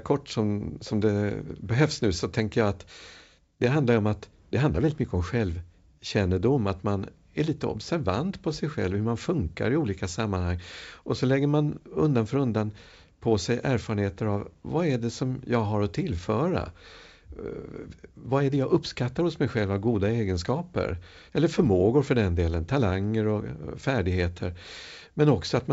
kort som, som det behövs nu så tänker jag att det handlar om att det handlar väldigt mycket om självkännedom, att man är lite observant på sig själv, hur man funkar i olika sammanhang. Och så lägger man undan för undan på sig erfarenheter av vad är det som jag har att tillföra? vad är det jag uppskattar hos mig själv av goda egenskaper? Eller förmågor för den delen, talanger och eh, färdigheter. Men också att man